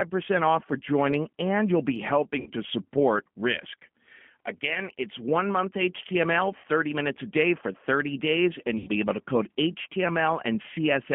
off for joining and you'll be helping to support risk. Again, it's one month HTML, 30 minutes a day for 30 days, and be able to code HTML and CSS